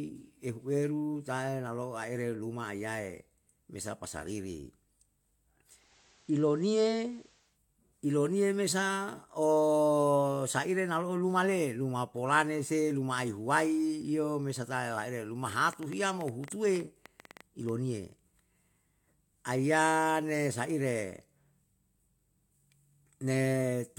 ehu eru ta'e nalo'o aere luma ayae mesa pasariri. Iloriye, iloriye mesa osaire nalo'o luma le'e, luma polane se, luma aihuwai iya mesa ta elaeru huma hatu hiya mo hutuwe, iloniye. Aiya ne saire ne